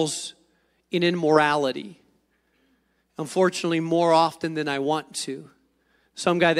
in immorality. Unfortunately, more often than I want to. Some guy that